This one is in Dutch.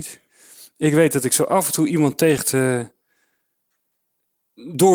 niet. Ik weet dat ik zo af en toe iemand tegenkom zegt door